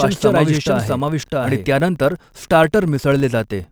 Pasteurisation समाविष्ट आहे आणि त्यानंतर स्टार्टर मिसऴले जाते.